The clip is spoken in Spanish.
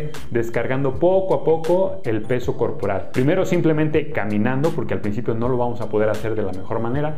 descargando poco a poco el peso corporal. Primero simplemente caminando, porque al principio no lo vamos a poder hacer de la mejor manera.